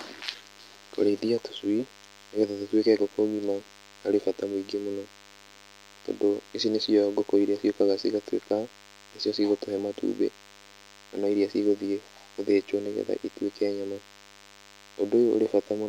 Kũrĩithia tũcui, nĩgetha tũtuĩke ngũkũ ng'ima harĩ bata mũngĩ mũno. Tondũ ici nĩcio ngũkũ irĩa ciokaga cigatuĩka nĩcio cigũtũhe matumbi na no irĩa ciguthiĩ gũthĩnjwo, nĩgetha ituĩke nyama. Ũndũ ũyũ ũribata mũno